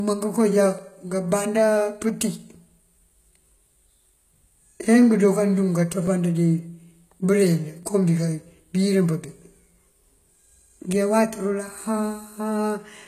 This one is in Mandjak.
kuma ngun kanjá ngamban pëtí bënjee ngeewatërëlaa,